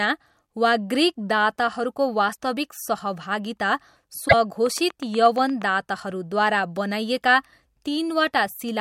वा ग्रिक दाताहरूको वास्तविक सहभागिता स्वघोषित यवन दाताहरूद्वारा बनाइएका तिनवटा